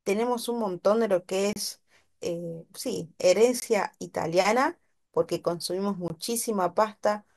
tenemos un montón de lo que es, eh, sí, herencia italiana, porque consumimos muchísima pasta,